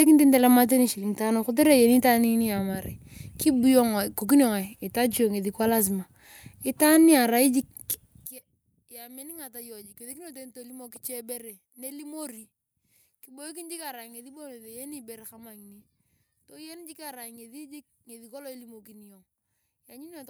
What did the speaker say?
talema tani shilingi tani kotere eyani itaani ngini atumar kibu iyong itachi iyong ngesi kwalasima itaan ni arai jik laminingata iyong jik iwesekini iyong tani tolimok ichebere nelimosi tayen